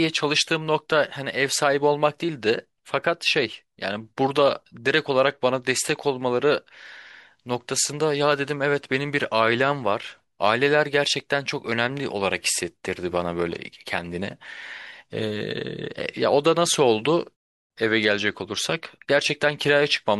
çalıştığım nokta hani ev sahibi olmak değildi. Fakat şey yani burada direkt olarak bana destek olmaları noktasında ya dedim evet benim bir ailem var. Aileler gerçekten çok önemli olarak hissettirdi bana böyle kendini. Eee, e, ya o da nasıl oldu? Eve gelecek olursak gerçekten kiraya çıkmam